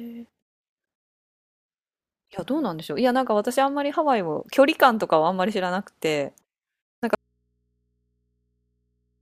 いや、どうなんでしょう。いや、なんか私あんまりハワイを、距離感とかはあんまり知らなくて、なんか